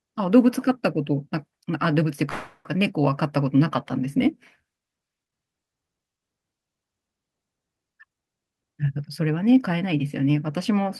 あ、動物飼ったことな、あ、動物っていうか猫は飼ったことなかったんですね。なるほど。それはね、買えないですよね。私もそ